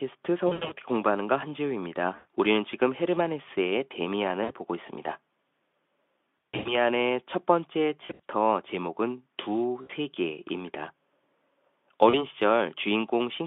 팟캐스트 서울대는 어떻게 공부하는가 한지우입니다. 우리는 지금 헤르만 헤스의 데미안을 보고 있습니다. 데미안의 첫 번째 챕터 제목은 두 세계입니다. 어린 시절 주인공